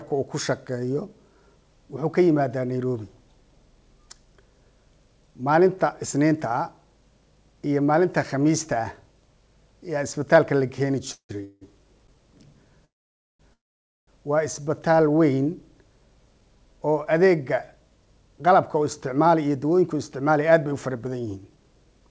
uu ku shaqeeyo wuxuu ka yimaadaa nairobi maalinta isniinta ah iyo maalinta khamiista ah ayaa isbitaalka la keeni jiray waa isbitaal weyn oo adeega qalabka u isticmaali iyo dawooyinka u isticmaali aad bay u fara badan yihiin